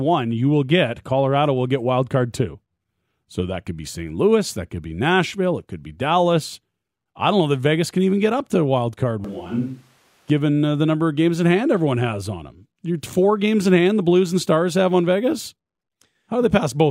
one, you will get Colorado will get wild card two. So that could be St. Louis, that could be Nashville, it could be Dallas. I don't know that Vegas can even get up to wild card one, given uh, the number of games in hand everyone has on them. Your four games in hand the Blues and Stars have on Vegas. How do they pass both